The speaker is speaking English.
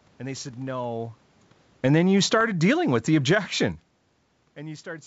and they said no. And then you started dealing with the objection. And you started